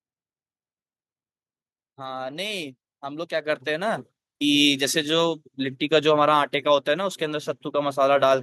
हाँ नहीं हम लोग क्या करते हैं ना कि जैसे जो लिट्टी का जो हमारा आटे का होता है ना उसके अंदर सत्तू का मसाला डाल